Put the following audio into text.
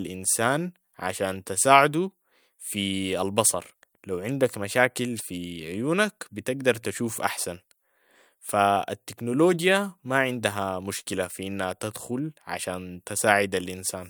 الإنسان عشان تساعده في البصر، لو عندك مشاكل في عيونك بتقدر تشوف أحسن، فالتكنولوجيا ما عندها مشكلة في أنها تدخل عشان تساعد الإنسان.